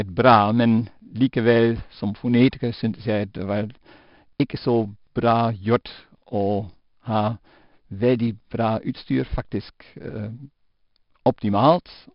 bra, men likevel, som fonetiker syntes jeg at det var l ikke så bra gjort å ha veldig bra utstyr, faktisk optimalt,